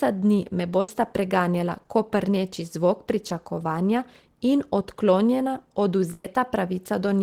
dni me bosta preganjala koprneči zvok pričakovanja in odklonjena, odvzeta pravica do